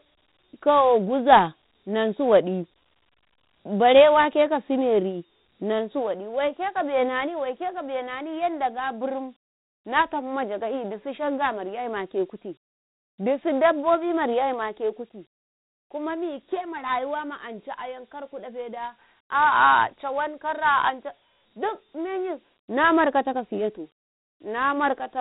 ka guza Nnansu waɗi, barewake ka siimeri Nnansu waɗi waike ka bai Nnani yadda Nga birim na tahumma jagha'i disu shigga mariyayma ke kuti, disu dabbobi mari yayma ke kuti, kuma mike ma rayuwa ma anca ayam kar ku ɗafeda a'ah cawan kara anca duk menyin na markau kasiya tou, na marka aka